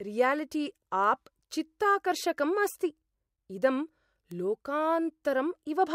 reality app चित्ताकर्षकम् अस्ति, इदं लोकान्तरम् इव